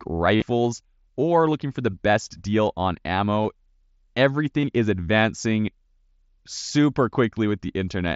rifles, or looking for the best deal on ammo, everything is advancing super quickly with the internet.